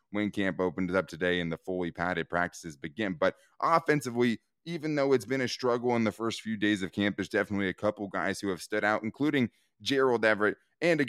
when camp opened up today and the fully padded practices begin. But offensively, even though it's been a struggle in the first few days of camp, there's definitely a couple guys who have stood out, including Gerald Everett and a